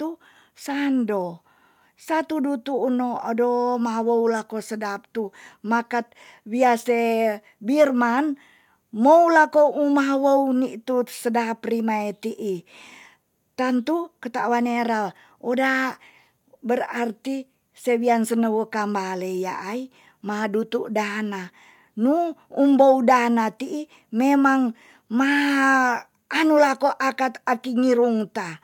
tu sando. satu dutu uno ado ma wou lako sedap tu makat wia se birman mou lako um mahawou nituut sedap rimae tii tantu ketawa nera oda berarti se wian sene wokam mbale yaai ma dutu dana nu umbou dana tii memang anu lako akat aki ngirung ta